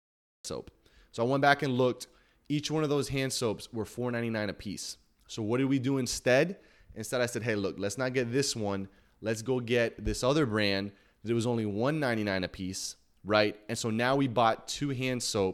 soap. So I went back and looked. Each one of those hand soaps were $4.99 a piece. So what did we do instead? Instead, I said, hey, look, let's not get this one. Let's go get this other brand that was only $1.99 a piece, right? And so now we bought two hand soaps